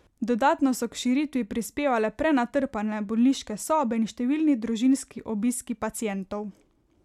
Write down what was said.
Dodatno so k širitvi prispevale prenatrpane bolniške sobe in številni družinski obiski pacientov.